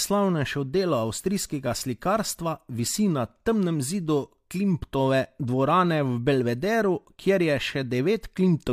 najslavnejše delo avstrijskega slikarstva, visi na temnem zidu Klimtove dvorane v Belvederu, kjer je še devet Klimtovih